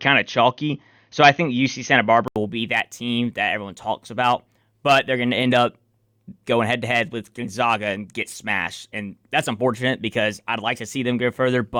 kind of chalky, so I think UC Santa Barbara will be that team that everyone talks about, but they're going to end up going head to head with Gonzaga and get smashed, and that's unfortunate because I'd like to see them go further, but